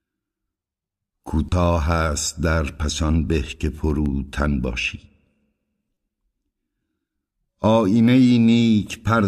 کوتاه هست در پسان به که فرو تن باشی آینه نیک